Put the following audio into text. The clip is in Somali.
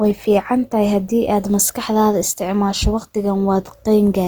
Way fiican tahay haddii aad maskaxdaada isticmaasho wakhtigan waad qeeyn